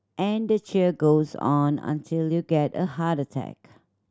and the cheer goes on until you get a heart attack